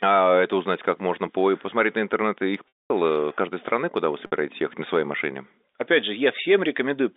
А это узнать как можно по посмотреть на интернет их правила каждой страны, куда вы собираетесь ехать на своей машине? опять же, я всем рекомендую,